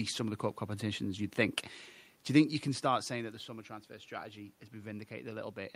least some of the cup competitions, you'd think do you think you can start saying that the summer transfer strategy has been vindicated a little bit